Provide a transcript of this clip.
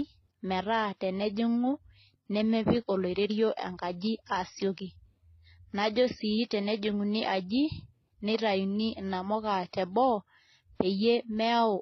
metaa tenejing'u nemepik oloirerio enkaji aasioki. Najo sii tenejing'uni enkaji neitaini inamuka te boo peyie meyau